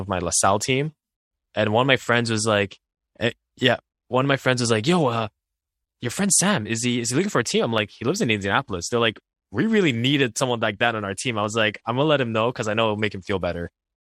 with my LaSalle team. And one of my friends was like, eh, yeah, one of my friends was like, yo, uh, your friend Sam, is he, is he looking for a team? I'm like, he lives in Indianapolis. They're like, we really needed someone like that on our team. I was like, I'm gonna let him know because I know it'll make him feel better.